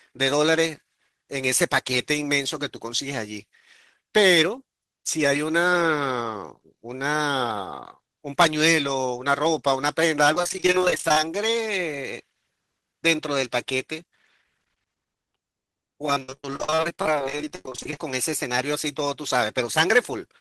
de dólares en ese paquete inmenso que tú consigues allí. Pero si hay una, una, un pañuelo, una ropa, una prenda, algo así lleno de sangre eh, dentro del paquete, cuando tú lo abres para ver y te consigues con ese escenario así todo, tú sabes, pero sangre full,